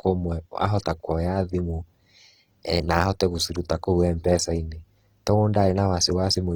ũmwe ahota kuoya thimũ na ahote gũcĩruta kũu Mpesa-inĩ? Koguo nĩ ndarĩ na wasi wasi